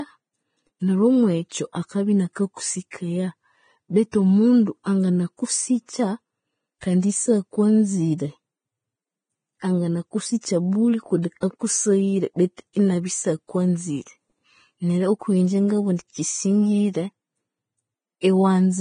neryo omwekyo akabya inakakusikaya. Betu omundu anginakusikya kandi isakwanzire, anginakusikya bule kundi akusaghire betu inabya isakwanzire. Neryo okwinje ngabugha indi kyisingire iwanzibwa